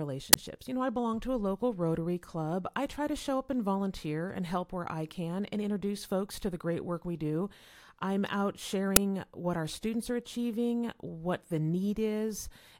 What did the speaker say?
relationships. You know, I belong to a local Rotary Club. I try to show up and volunteer and help where I can and introduce folks to the great work we do. I'm out sharing what our students are achieving, what the need is,